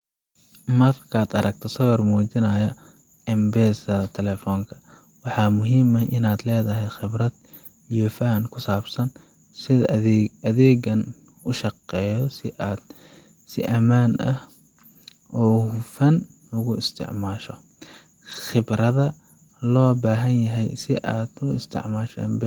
Markaad aragto sawir muujinaya M-PESA, waxaa muhiim ah in aad leedahay khibrad iyo faham ku saabsan sida adeeggan u shaqeeyo si aad si ammaan ah oo hufan ugu isticmaasho. Khibradda Loo Baahan Yahay Si Aad U Isticmaasho M-PESA